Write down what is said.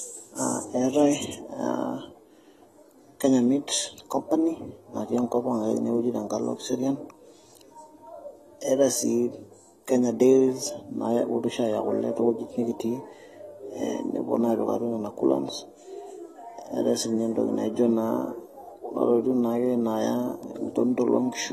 Etaai aa Kenya Meat Company natii enkop ang' enkalo Kiserian, eetai sii Kenya Dairies naalotu oshi aaya kule tewueji nikitii ee nepuo naa apik atua nena coolers neetai siinyeentoki naa ijio naa kuna weujitin naa akeyie naaya ilonito loonkishu